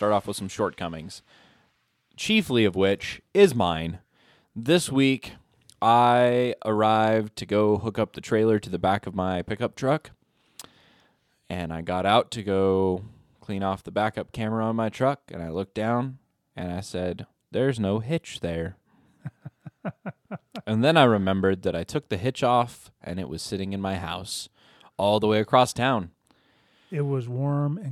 start off with some shortcomings, chiefly of which is mine. This week, I arrived to go hook up the trailer to the back of my pickup truck, and I got out to go clean off the backup camera on my truck, and I looked down and I said, "There's no hitch there." and then I remembered that I took the hitch off and it was sitting in my house all the way across town. It was warm and